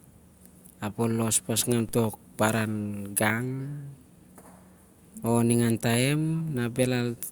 ap ol nos pas ngam tok baran gang, o- ningan taem nah bhelal